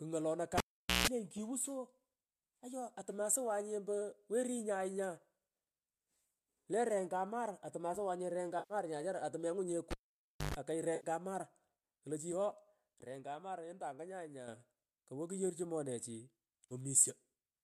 kungolonoy ilenyi kiwuiso ayoo atumusuwanje mpo hueringe ay nya lo renga mar atumusumanye rengamar nya mengunye akay rengamar klo chi ooh rengamar atumusumanye rengamar entan nanyayanya kowo kuyorchu monechi emisho